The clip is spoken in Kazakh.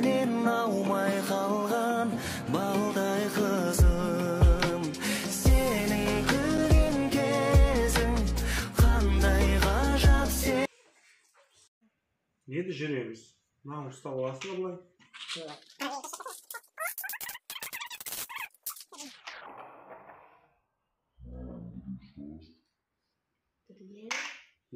аумай қалған балдай қызым сенің күлген кезің қандай ғажап сезім енді жүреміз мынаны ұстап аласың ба Две.